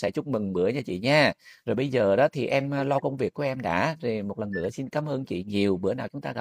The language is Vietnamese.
sẽ chúc mừng bữa nha chị nha rồi bây giờ đó thì em lo công việc của em đã rồi một lần nữa xin cảm ơn chị nhiều bữa nào chúng ta gặp